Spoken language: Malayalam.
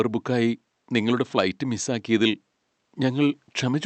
ഓവർബുക്കായി നിങ്ങളുടെ ഫ്ലൈറ്റ് മിസ്സാക്കിയതിൽ ഞങ്ങൾ ക്ഷമ